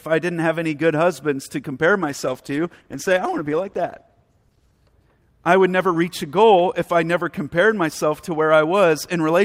I didn't have any good husbands to compare myself to and say, I want to be like that. I would never reach a goal if I never compared myself to where I was in